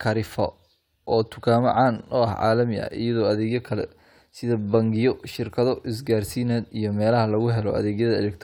Carrefour oo ah dukaamo caan ah oo caalami ah, iyo adeegyo kale sida bangiyo, shirkado isgaarsiineed, iyo meelaha laga helo adeegyada